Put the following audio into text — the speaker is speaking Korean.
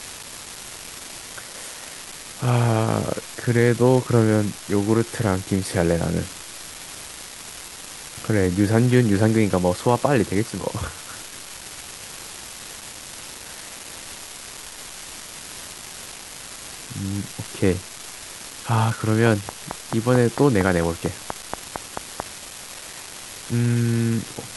아, 그래도 그러면 요구르트랑 김치 할래, 나는. 그래, 유산균, 유산균이니까 뭐 소화 빨리 되겠지, 뭐. 음, 오케이. 아, 그러면 이번에 또 내가 내볼게. 음, 오케이.